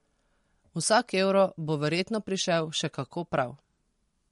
Vsak evro bo verjetno prišel še kako prav!